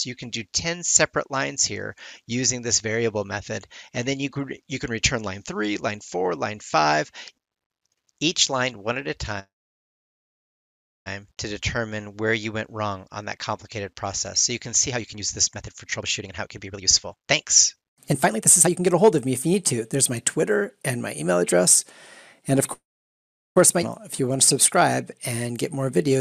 You can do 10 separate lines here using this variable method. And then you can, you can return line 3, line 4, line 5, each line one at a time to determine where you went wrong on that complicated process. So you can see how you can use this method for troubleshooting and how it can be really useful. Thanks. And finally, this is how you can get a hold of me if you need to. There's my Twitter and my email address, and of course, my channel if you want to subscribe and get more videos